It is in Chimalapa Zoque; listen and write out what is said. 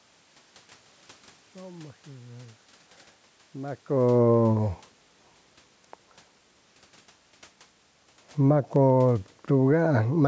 macʉ macʉtugaaŋ